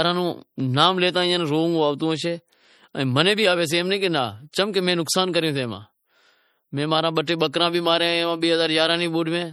یارانہں روں نام لتو ایئاں ناں روونڑ آوتو ہوشے، ایئں منیں بھی آوشے ایم نائیں کہ ناں چمکہ امیں نقصان کریو سے۔ میں ماں را بئے ترن باکرا بھی ماریا ایں ایئے بئے ہزار یارانہں ری بوڈ میں